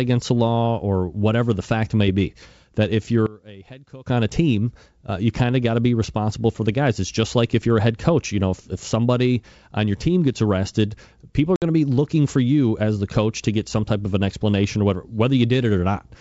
against the law or whatever the fact may be, that if you're a head cook on a team uh, you kind of got to be responsible for the guys. It's just like if you're a head coach, you know, if, if somebody on your team gets arrested, people are going to be looking for you as the coach to get some type of an explanation, whether whether you did it or not.